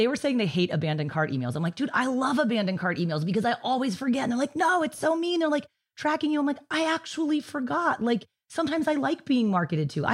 They were saying they hate abandoned cart emails. I'm like, dude, I love abandoned cart emails because I always forget. And they're like, no, it's so mean. They're like tracking you. I'm like, I actually forgot. Like sometimes I like being marketed to. I